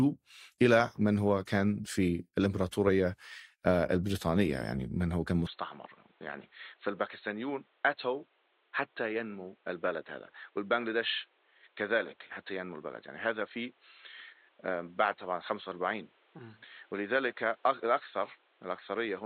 الى من هو كان في الامبراطوريه آه، البريطانيه يعني من هو كان مستعمر يعني فالباكستانيون اتوا حتى ينمو البلد هذا والبنغلاديش كذلك حتى ينمو البلد يعني هذا في آه، بعد طبعا 45 ولذلك الاكثر الاكثريه